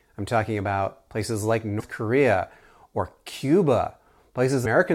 I'm talking about places like North Korea or Cuba, places Americans